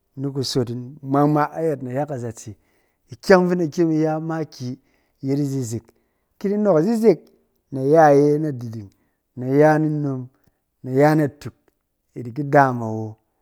Ni kusot in ngma ngma ayɛt nayak azatse, ikyɛng ɔng fi in da kyem in ya makiyi yet izizek. Ki i di nɔɔk izizek, in da ya iye na diding, na ya iye ni nom, na ya natuk i da ki daam awo,